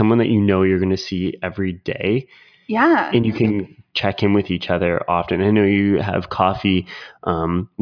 someone that you know you're going to see every day. Yeah. And you can check in with each other often. I know you have coffee um,